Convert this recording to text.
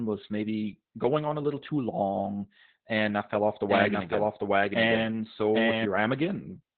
was maybe going on a little too long, and I fell off the wagon again. And so here I am again,